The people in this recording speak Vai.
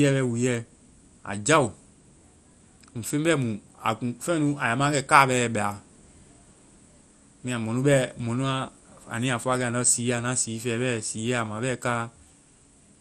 bɛ wuuɛ, a jao. Feŋ bɛ mu. A kuŋ-feŋ mɛ nu a ya ma wa kɛ car bɛ ai bɛa. Bɛma mɔnu bɛ-mɔ nua-anu ya fɔ wa kɛ andɔ siiɛ-anda sii fɛ. Siiɛ a ma bɛ car